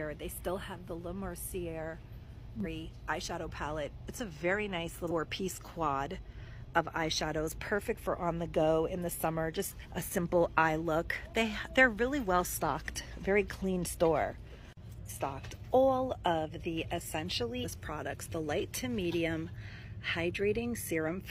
They still have the Le Mercier Story eyeshadow palette. It's a very nice little four-piece quad of eyeshadows, perfect for on the go in the summer, just a simple eye look. They, they're really well stocked, very clean store. restocked all of the Essentially products, the light to medium hydrating serum